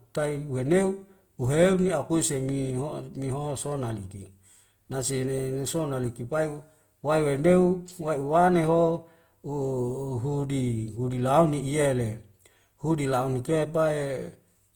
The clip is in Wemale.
uktai weneu uheun ni apuise mi ho'o miholsona diki nasede nasoa naliki pae wae wendeu wae uwane ho u uhudi hudi laun ni iyele hudi laun nike pai